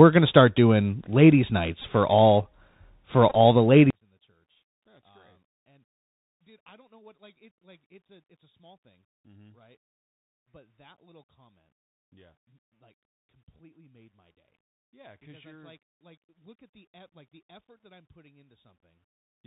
going to start doing ladies nights for all for all the ladies in the church that's um, great um, and dude i don't know what like it like it's a it's a small thing mm-hmm. right but that little comment yeah like completely made my day yeah because it's like like look at the e- like the effort that i'm putting into something